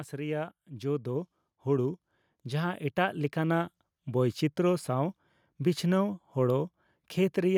ᱨᱮᱭᱟᱜ ᱡᱚ ᱫᱚ ᱦᱳᱲᱳ, ᱡᱟᱦᱟ ᱮᱴᱟᱜ ᱞᱮᱠᱟᱱᱟᱜ ᱵᱳᱪᱤᱛᱚᱨᱚ ᱥᱟᱣ ᱵᱤᱪᱱᱟᱣ ᱦᱳᱲᱳ ᱠᱷᱮᱛ